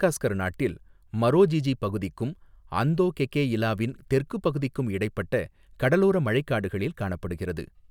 Madagascar நாட்டில் Marojejy பகுதிக்கும் அந்தோகெகெஇலாவின் தெற்கு பகுதிக்கும் இடைப்பட்ட கடலோர மழைக் காடுகளில் காணப்படுகிறது.